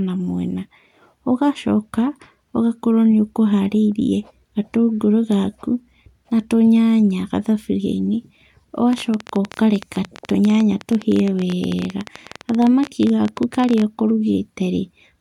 na mwena, ũgacoka ũgakorwo nĩ ũkũharĩrie gatũngũrũ gaku na tũnyanya gathaburia -inĩ, ũgacoka ũkareka tũnyanya tũhĩe weega, gathamaki gaku karĩa ũkũrugĩterĩ